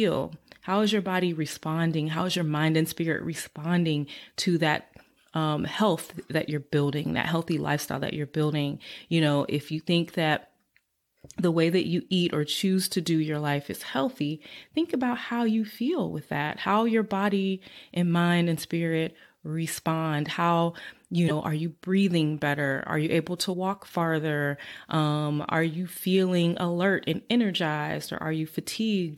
How is your body responding? How is your mind and spirit responding to that um, health that you're building, that healthy lifestyle that you're building. You know, if you think that the way that you eat or choose to do your life is healthy, think about how you feel with that, how your body and mind and spirit respond? How, you know, are you breathing better? Are you able to walk farther? Um, are you feeling alert and energized or are you fatigued